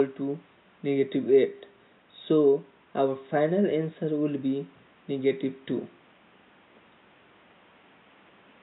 to negative 8. So our final answer will be negative 2.